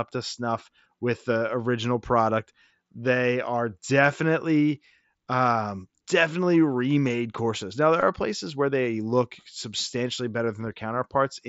up to snuff with the original product. They are definitely um, definitely remade courses. Now there are places where they look substantially better than their counterparts